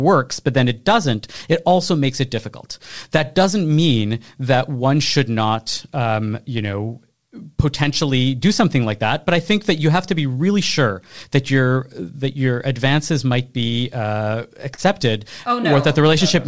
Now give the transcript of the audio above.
works, but then it doesn't, it also makes it difficult. That doesn't mean that one should not, um, you know, potentially do something like that. But I think that you have to be really sure that your that your advances might be uh, accepted, oh, no. or that the relationship no.